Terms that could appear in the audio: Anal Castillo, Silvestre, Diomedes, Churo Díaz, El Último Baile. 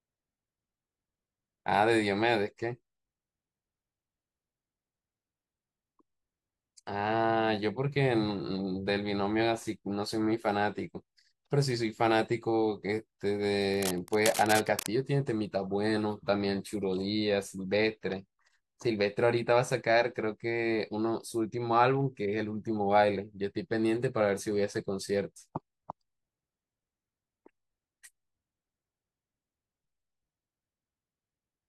Ah, de Diomedes, ¿qué? Ah, yo porque en- del binomio así no soy muy fanático, pero sí soy fanático este de, pues Anal Castillo tiene temitas buenos, también Churo Díaz, Silvestre. Silvestre ahorita va a sacar creo que uno, su último álbum que es El Último Baile. Yo estoy pendiente para ver si voy a ese concierto.